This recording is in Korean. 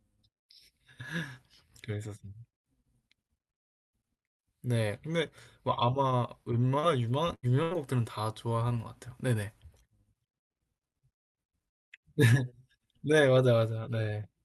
그랬었어요. 네. 근데 뭐 아마 웬만한 유명한, 유명한 곡들은 다 좋아하는 것 같아요. 네네. 네, 맞아, 맞아. 네.